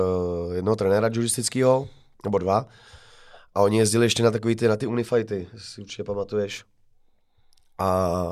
uh, jednoho trenéra juristického, nebo dva, a oni jezdili ještě na takový ty, na ty unifighty, si určitě pamatuješ. A